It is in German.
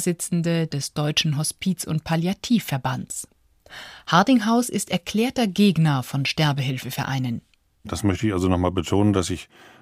Vorsitzende des Deutschen Hospiz- und Palliativverbands. Hardinghaus ist erklärter Gegner von Sterbehilfevereinen. Das möchte ich also nochmal betonen, dass ich